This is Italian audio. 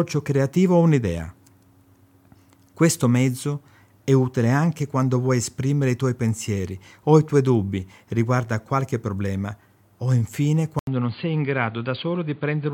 creativo o un'idea. Questo mezzo è utile anche quando vuoi esprimere i tuoi pensieri o i tuoi dubbi riguardo a qualche problema o infine quando non sei in grado da solo di prendere